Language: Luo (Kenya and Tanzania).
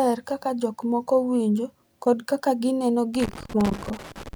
kaka jomoko winjo kod kaka gineno gik moko.